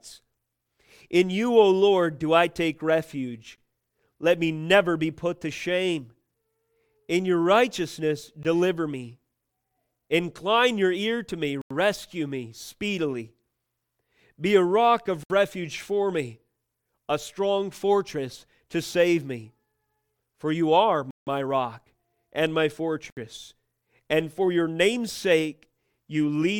In you, O Lord, do I take refuge. Let me never be put to shame. In your righteousness, deliver me. Incline your ear to me, rescue me speedily. Be a rock of refuge for me, a strong fortress to save me. For you are my rock and my fortress, and for your name's sake you lead